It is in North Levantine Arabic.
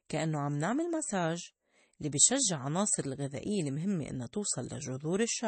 كإنّو عم نعمل ماساج، لي بي شجّع عناصر الغِذائيّة المْهِمّة إنّو توصل لجذور الشّعر.